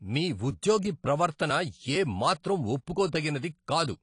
మీ ఉద్యోగి ప్రవర్తన ఏమాత్రం ఒప్పుకోతగినది కాదు.